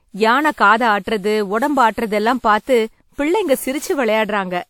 யான காத ஆட்டறது, உடம்ப ஆட்டறது எல்லாம் பார்த்து பிள்ளைங்க சிரிச்சு விளையாடறாங்க.